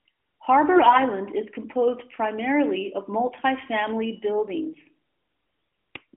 Harbor Island is composed primarily of multi-family buildings.